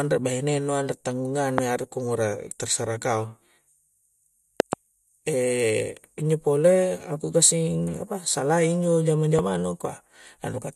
anre bahi'nenu anre' tanggunga'nu anre' ko ngura' terserah kau e' injo' pole ako' gassing' apa salain injo' jamang-jamang nu' kua', anu